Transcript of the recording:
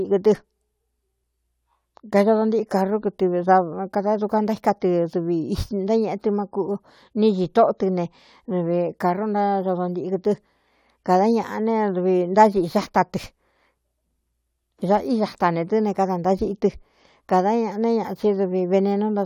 ntikɨ tɨ kadodo ntiꞌɨ karú kɨɨ kada duka ntaíká tɨ dɨvi iti ntáñeꞌe tɨ má kuꞌ ní ñiꞌ tóꞌo tɨ ne dɨvi cārú ntádodo ntiꞌkɨ tɨ kādá ñaꞌa ne dvi náiꞌi sáta tɨ da í sáta ne tɨ́ ne káda ntáxiꞌi tɨ kāda ñaꞌa né ñaꞌa tsí dɨvi venenú náda